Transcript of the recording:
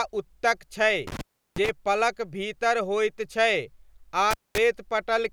ऊतक छै पलक भीतर होइत छै आ श्वेतपटलकेँ